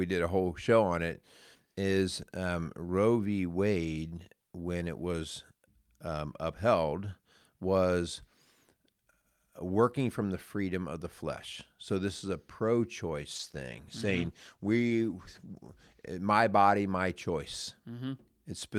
did a whole show on it. Is um, Roe v. Wade when it was um, upheld was working from the freedom of the flesh. So this is a pro-choice thing, mm-hmm. saying we, my body, my choice. Mm-hmm. It's